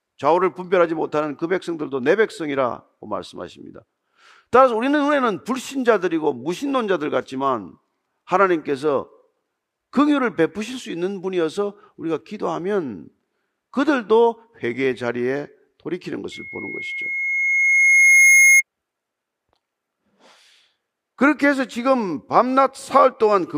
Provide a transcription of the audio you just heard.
좌우를 분별하지 못하는 그 백성들도 내 백성이라고 말씀하십니다. 따라서 우리는 눈에는 불신자들이고 무신론자들 같지만 하나님께서 긍휼을 베푸실 수 있는 분이어서 우리가 기도하면 그들도 회개의 자리에 돌이키는 것을 보는 것이죠. 그렇게 해서 지금 밤낮 사흘 동안